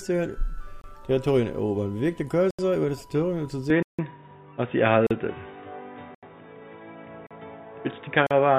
ihr Territorien erobern. Bewegt den Cursor über das Territorium, um zu sehen, was sie erhaltet. Jetzt die Karawane. Es gibt